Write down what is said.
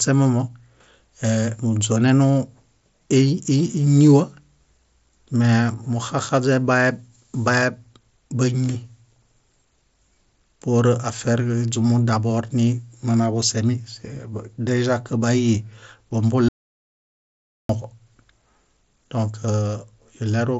muśemomo muźonenu é- é- íñiwa me muxaxaźen baeb baeb báñi pur afer źumudabor ni monaḃosemi deĵak baihi bumumbuɭeru ammoġo. Dõk iɭeru